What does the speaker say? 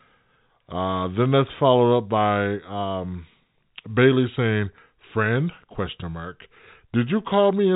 Uh, then that's followed up by um, Bayleigh saying, "Friend? Question mark. Did you call me and